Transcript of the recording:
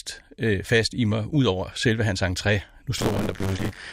øh, fast i mig, ud over selve hans entré, nu stod han der pludselig,